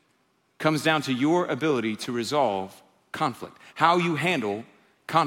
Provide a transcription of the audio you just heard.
comes down to your ability to resolve conflict, how you handle